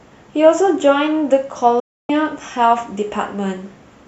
he also joined the colonial health department